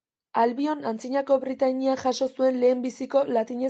Albion antzinako Britainiak jaso zuen lehenbiziko latinezko